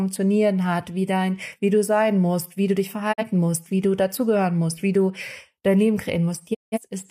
funktionieren hat, wie dein, wie du sein musst, wie du dich verhalten musst, wie du dazugehören musst, wie du dein Leben kreieren musst. Jetzt ist